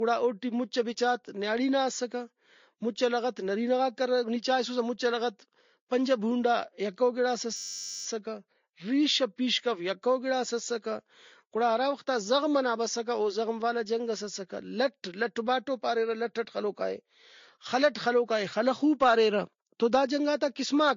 گڑا اوٹی مُچ ءَ بچات نیاڑی نا اسکہ مُچ ءَ لغت نرینہ غاک کریرہ نی چاہسُسہ مُچ ءَ لغت پنجہ بُونڈا یکہ او گڑاس اسکہ ریش ءَ پیشکو یکہ او گڑاس اسکہ گڑا ہرا وختا زغم ئنا بسکہ او زغم والا جنگس اسکہ لٹ لٹ و باٹو پاریرہ لٹ ئٹ خلوکائے خلٹ خلوکائے خل ءَ خُو پاریرہ تو دا جنگاتا قسماک